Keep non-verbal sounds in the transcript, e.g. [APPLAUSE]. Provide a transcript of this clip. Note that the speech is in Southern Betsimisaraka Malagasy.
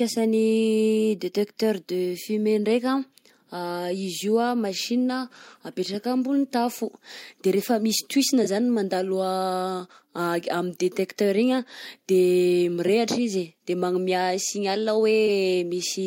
fiasan'ny détecteur de fumée ndraika [HESITATION] izy io anh machine apetraka ambony tafo, de rehefa misy toisina zany mandalo ak- am'détecteur igny anh de mirehatra izy de magnomià signal hoe misy